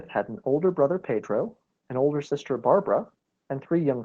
had an older brother Pedro, an older sister Barbara and three younger